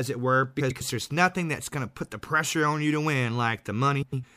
it were, because there's nothing that's going to put the pressure on you to win like the money.